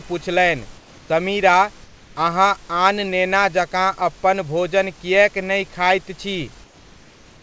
पुछलनि, समीरा, अहाँ आन नेना जकाँ अपन भोजन किएक नहि खाइत छी?